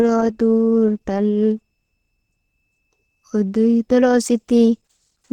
doloo tuur tal oddoy, doloo sittii,